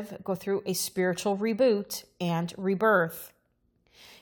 go through a spiritual reboot and rebirth.